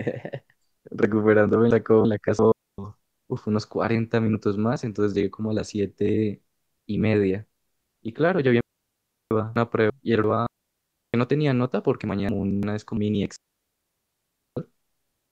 Recuperándome en la casa como, uf, unos 40 minutos más. Entonces llegué como a las siete y media. Y claro, yo había prueba y era una prueba no tenía nota porque mañana es como un mini examen Ok.